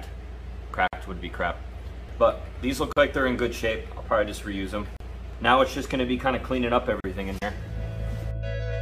Cracked would be crap. But these look like they're in good shape. I'll probably just reuse them. Now it's just gonna be kinda cleaning up everything in here.